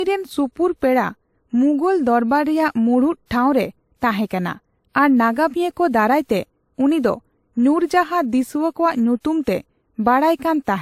ᱩᱱᱤᱨᱤᱱ ᱥᱩᱯᱩᱨ ᱯᱮᱲᱟ ᱢᱩᱜᱚᱞ ᱫᱚᱨᱵᱟᱨ ᱨᱮᱭᱟᱜ ᱢᱩᱬᱩᱛ ᱴᱷᱟᱣ ᱨᱮ ᱛᱟᱸᱦᱮ ᱠᱟᱱᱟ ᱟᱨ ᱱᱟᱜᱟᱢᱤᱭᱟᱹ ᱠᱚ ᱫᱟᱨᱟᱭ ᱛᱮ ᱩᱱᱤᱫᱚ ᱱᱩᱨᱡᱟᱸᱦᱟ ᱫᱤᱥᱣᱟᱹ ᱠᱚᱣᱟᱜ ᱧᱩᱛᱩᱢ ᱛᱮ ᱵᱟᱰᱟᱭᱚ ᱠᱟᱱ ᱛᱟᱸᱦᱮ᱾